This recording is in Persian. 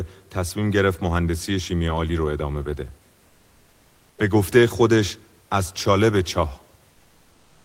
تصمیم گرفت مهندسی شیمی عالی رو ادامه بده. به گفته خودش از چاله به چاه